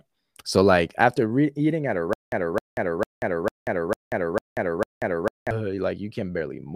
so like after re- eating at a like you can barely